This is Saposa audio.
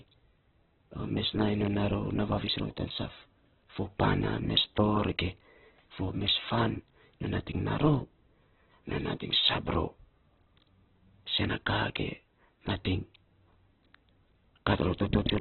mes nainy nyo naa vavis rou tan saf fo pan na mes torr ge mes fan. Nyo nating na rou, nyo nating sab rou sen na kaa ge nating kat ror toto tsonyo